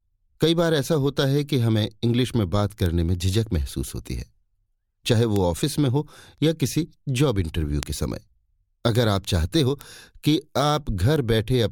कई बार ऐसा होता है कि हमें इंग्लिश में बात करने में झिझक महसूस होती है चाहे वो ऑफिस में हो या किसी जॉब इंटरव्यू के समय अगर आप चाहते हो कि आप घर बैठे